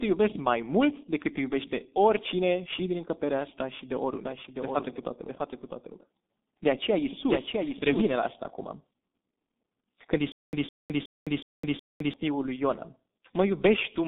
iubesc mai mult decât te iubește oricine și din încăperea asta și de oriunde, de față cu toată lumea. De aceea Isus revine la asta acum. Când Isus fiul lui Ionă, mă iubești tu